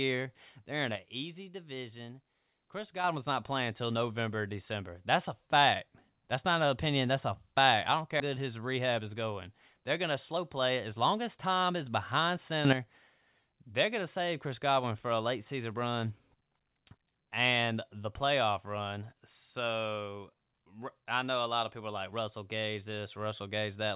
year. They're in an easy division. Chris Godwin's not playing until November or December. That's a fact. That's not an opinion. That's a fact. I don't care good his rehab is going. They're going to slow play it. As long as Tom is behind center, they're going to save Chris Godwin for a late season run and the playoff run. So I know a lot of people are like Russell Gage this, Russell Gage that.